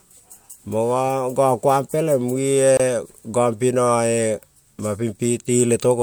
monokun pelen go piene e ma ping pete le togo